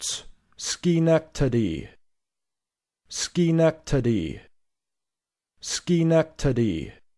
Schenectady, Schenectady, Schenectady,